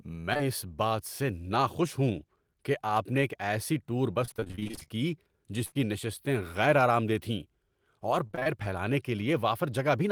میں اس بات سے ناخوش ہوں کہ آپ نے ایک ایسی ٹور بس تجویز کی جس کی نشستیں غیر آرام دہ تھیں اور پیر پھیلانے کے لیے وافر جگہ بھی نہ